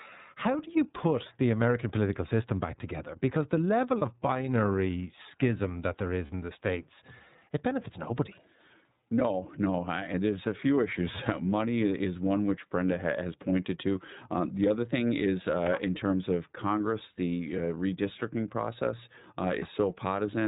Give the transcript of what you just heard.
How do you put the American political system back together? Because the level of binary schism that there is in the states, it benefits nobody. No, no. I, there's a few issues. Money is one which Brenda ha- has pointed to. Um, the other thing is uh, in terms of Congress, the uh, redistricting process uh, is so partisan